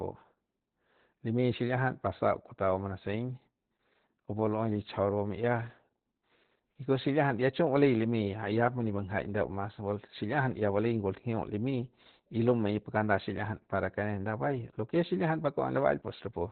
rapu limy xil'iajan pa sau kutau manaseiñ kupu lu'uey lichajau rapu mi'a ku xil'iajan ya chiu ya bali limy ya ya pun ngjaik nip mbanjaik ndeu mas bul xil'iajan ya baly ngunjiu limy y lumy pun kanda xil'iajan para kanen nda bay lo ke es xil'iajan pa kua mala'bal pues rapu